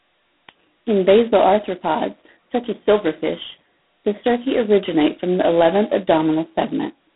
In basal arthropods, such as silverfish, the cerci originate from the eleventh abdominal segment.